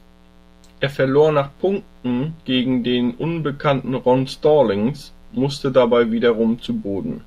Er verlor nach Punkten gegen den unbekannten Ron Stallings, musste dabei wiederum zu Boden.